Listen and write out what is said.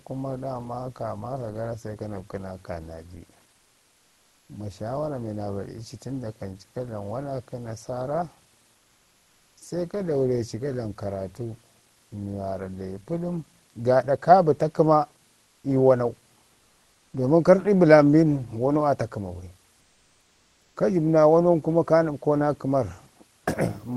kumo kaa maaka nən se ka nəɗku naa ka anaadi, kuma shaawirra mi waaru naa bari ci tən da kancu ka dlami wana kə nasarra, se ka daureci ka dlam karratu mi waarra da yi pəɗəm gaaɗa ka bi ta kəma ii wanau. Game ka rrəɗu bəlan bin wanau aa ta kəma bai. ka jəbu nan wanann kuma kaa nəɗkau naa kəmau